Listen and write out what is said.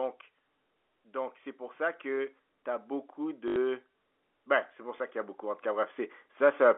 Donc, donc c'est pour ça que t'as beaucoup de... Ben, c'est pour ça qu'il y a beaucoup, en tout cas, bref, c'est, ça, c'est un